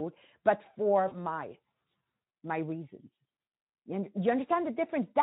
but for my my reasons. You, you understand the difference?